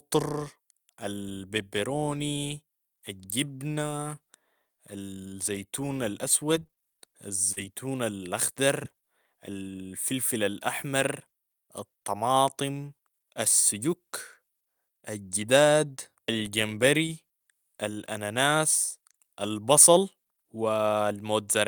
البيبيروني، الجبنة، ال- زيتون الاسود، الزيتون الاخضر، الفلفل الاحمر، الطماطم، السجوك، الجداد، الجمبري، الاناناس، البصل و الموتزاريلا.